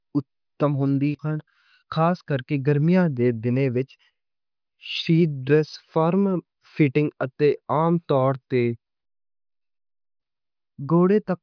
اُتم ہوندی ہن۔ خاص کر کے گرمیاں دے دنہ وچ شیتھ ڈریس فارم-فٹنگ اتے عام طور اتے گھٹنے تک